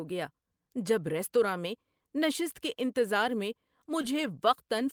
ہو گیا جب ریستوراں میں نشست کے انتظار میں مجھے وقتاً